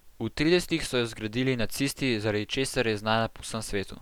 V tridesetih so jo zgradili nacisti, zaradi česar je znana po vsem svetu.